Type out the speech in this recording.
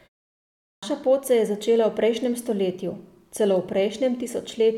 Naša pot se je začela v prejšnjem stoletju, celo v prejšnjem tisočletju.